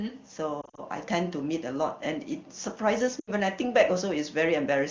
so I tend to meet a lot and it surprises when I think back a lot it's very embarrassing